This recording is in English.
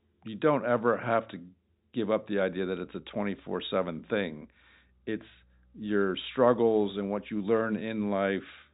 you don't ever have to give up the idea that it's a 24 7 thing. It's your struggles and what you learn in life